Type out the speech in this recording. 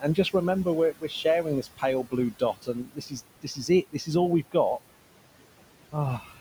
and just remember we're we're sharing this pale blue dot and this is this is it. This is all we've got. Ah.